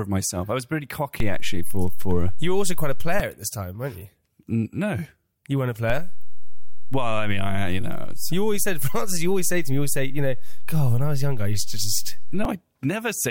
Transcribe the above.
of myself. I was pretty cocky actually for for. A, you were also quite a player at this time, weren't you? N- no, you weren't a player. Well, I mean, I you know, you always said Francis. You always say to me, you always say, you know, God, when I was younger, I used to just. No, I never say